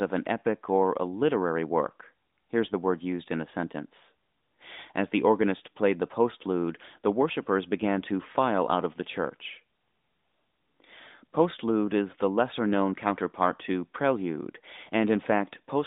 of an epic or a literary work. Here's the word used in a sentence. As the organist played the postlude, the worshippers began to file out of the church. Postlude is the lesser known counterpart to prelude, and in fact,